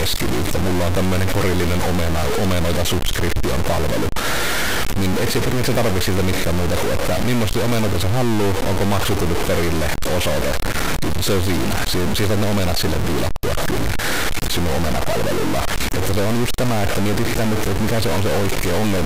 keskiviikko, mulla on tämmöinen korillinen omena, omenoita subscription palvelu, niin et se periaatteessa tarvi siltä mitään muuta kuin, että millaisia omenoita se halluu, onko maksu tullut perille, osoite. Se on siinä. Siinä, siinä saat ne omenat sille diilattua kyllä sinun omenapalvelulla. Että se on just tämä, että mietitään nyt, että mikä se on se oikea ongelma,